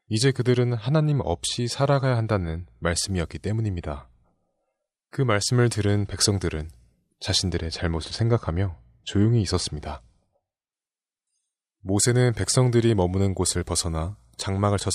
이제 그들은 하나님 없이 살아가야 한다는 말씀이었기 때문입니다. 그 말씀을 들은 백성들은 자신들의 잘못을 생각하며 조용히 있었습니다. 모세는 백성들이 머무는 곳을 벗어나 장막을